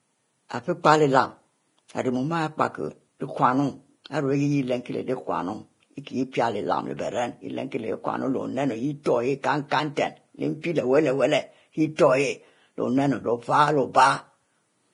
ari fie kileme ari mu pie kie lekunu irue yeh chie ihieh kie epieh leh onine ofie leh obie leh mpi leh wu leh